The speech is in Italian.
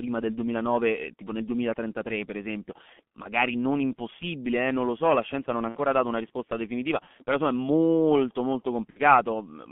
prima del 2009, eh, tipo nel 2033 per esempio, magari non impossibile, eh, non lo so, la scienza non ha ancora dato una risposta definitiva, però insomma è molto molto complicato,